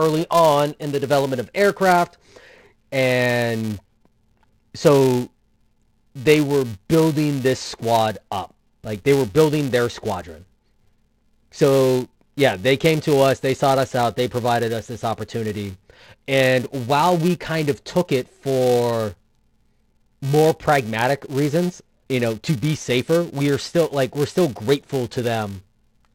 early on in the development of aircraft and so they were building this squad up like they were building their squadron so yeah, they came to us, they sought us out, they provided us this opportunity. And while we kind of took it for more pragmatic reasons, you know, to be safer, we are still like, we're still grateful to them